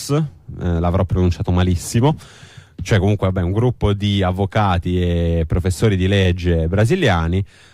eh, l'avrò pronunciato malissimo, cioè comunque vabbè, un gruppo di avvocati e professori di legge brasiliani